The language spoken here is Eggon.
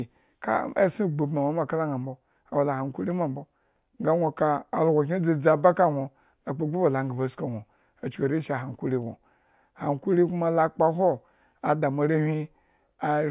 ka eson egbu ubin a wo kala ari lo mbo, awo la hankuri mambo. nga nwo ka algo kyen dʒeʒi aba ka gno akpo agbu ba lo gobo asuku nwo achuku rashin gaskiya nwo hankuri kuma la akpaho ada moarenwhi